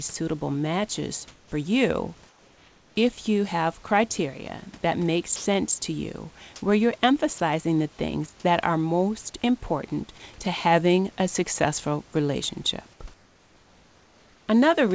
suitable matches for you if you have criteria that make sense to you, where you're emphasizing the things that are most important to having a successful relationship. Another